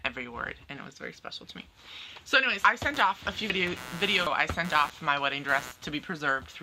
every word and it was very special to me. So anyways, I sent off a few video videos I sent off my wedding dress to be preserved through